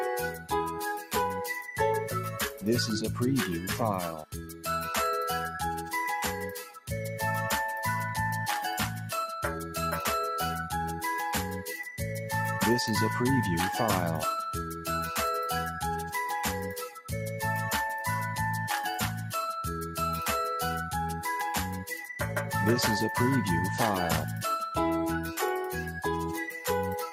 This is a preview file. This is a preview file. This is a preview file.